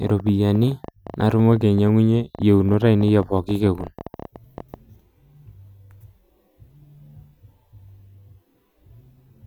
iropiyiani, natumoki ainyiangie iyieunot ainei epookin kekun.